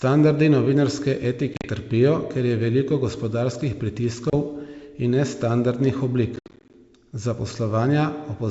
Standardi novinarske etike trpijo, ker je veliko gospodarskih pritiskov in nestandardnih oblik zaposlovanja,